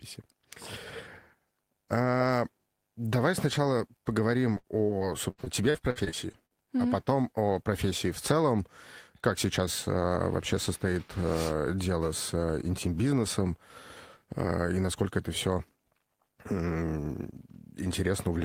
А, давай сначала поговорим о, собственно, тебе в профессии, mm-hmm. а потом о профессии в целом, как сейчас а, вообще состоит а, дело с а, интим-бизнесом а, и насколько это все интересно,